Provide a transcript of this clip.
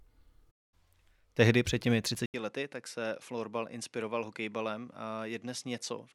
Tehdy před těmi 30 lety tak se florbal inspiroval hokejbalem a je dnes něco, v